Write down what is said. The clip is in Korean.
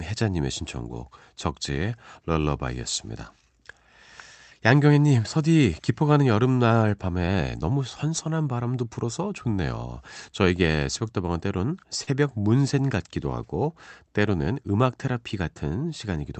김혜자님의 신청곡, 적재의 럴러바이였습니다. 양경혜님, 서디, 깊어가는 여름날 밤에 너무 선선한 바람도 불어서 좋네요. 저에게 새벽다방은 때론 새벽 문센 같기도 하고, 때로는 음악 테라피 같은 시간이기도